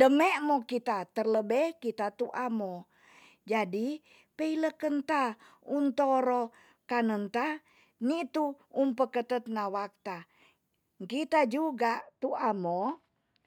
meimo kita terlebe kita tua mo jadi peileken ta untoro kanen ta nitu um peketet nawak ta ngkita juga tua mo